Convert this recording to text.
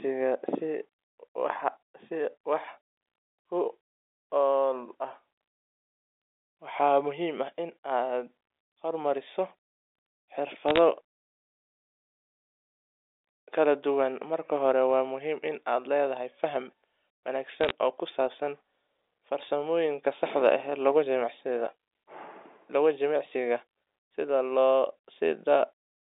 si wax ku ool ah, waxaa muhiim ah in aad horumariso xirfado kala duwan. Marka hore, waxaa muhiim ah inaad leedahay faham wanaagsan oo ku saabsan farsamooyinka saxda ah ee jimicsiga, sida sida